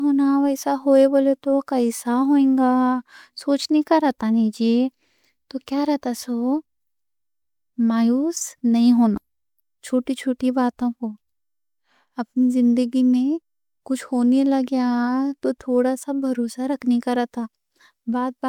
ہونا ویسا ہوئے بولے تو کیسا ہوئیں گا، سوچ نہیں کر رہتا۔ نی جی تو کیا رہتا سو، مایوس نہیں ہونا۔ چھوٹی چھوٹی باتوں کو اپنی زندگی میں کچھ ہونے لگیا تو تھوڑا سا بھروسہ رکھنی کا رہتا۔ بات